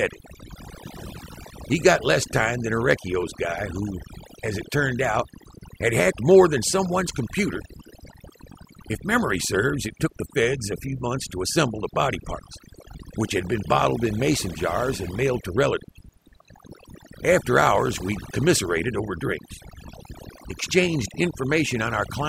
abetted. He got less time than Orrechio's guy, who, as it turned out, had hacked more than someone's computer. If memory serves, it took the feds a few months to assemble the body parts, which had been bottled in mason jars and mailed to relatives. After hours, we commiserated over drinks, exchanged information on our